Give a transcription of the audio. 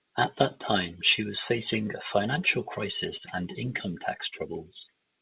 At that time, she was facing a financial crisis and income tax troubles.